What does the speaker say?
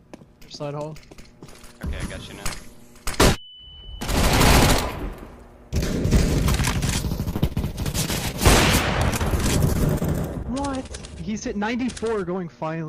slide hole. Okay, I got you now. What? He's at 94 going filing.